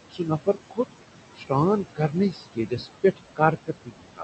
سُہ نفر كھوٚت شران كرنے سٹیجس پیٹھ كاركردگی ہاونہِ ۔